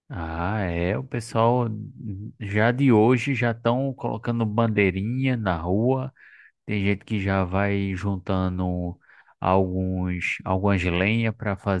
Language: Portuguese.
Ah, é. O pessoal já de hoje já estão colocando bandeirinha na rua. Tem gente que já vai juntando alguns, algumas lenha para